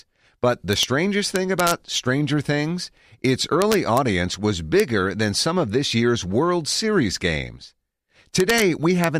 But the strangest thing about Stranger Things? Its early audience was bigger than some of this year's World Series games. Today, we have an